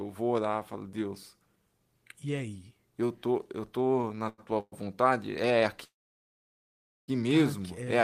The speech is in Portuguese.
vou orar, falo, Deus. E aí? Eu tô, eu tô na tua vontade? É aqui tá mesmo? é. é.